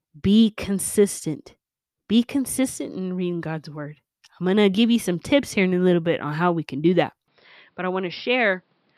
Be consistent. Be consistent in reading God's Word. I'm going to give you some tips here in a little bit on how we can do that. But I want to share